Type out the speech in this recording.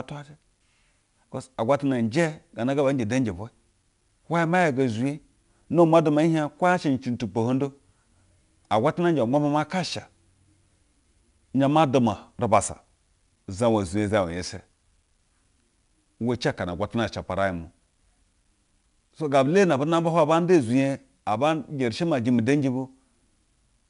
ngaatuwajɛ. Kos, agwatana njɛ gana ga baa njɛ udenji vwɛ. Hwayɛ ma yaga ezuye. Nom ma duma n hiɛg kwo yaa shɛ na cɛnjɛ tupohondo agwata njɛ ma gba maa ma kasha, nzhɛ ma duma rubassa, uzawa zuye uzaura nyɛsɛ uuwa ci akana agwatana zhɛ shapa uraig mu. So, gabu elele na bu, namɛ hwayɛ ba nda ezuye, aba jerishi maa jɛmɛ denji bu,